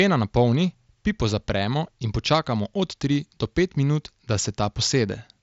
pena napolni, pipo zapremo in počakamo od tri do pet minut, da se ta posede.